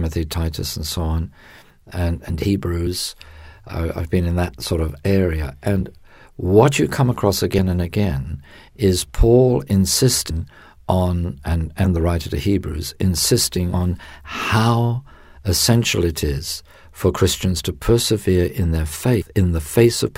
Timothy, Titus, and so on, and and Hebrews. I, I've been in that sort of area and what you come across again and again is Paul insisting on, and, and the writer to Hebrews, insisting on how essential it is for Christians to persevere in their faith in the face of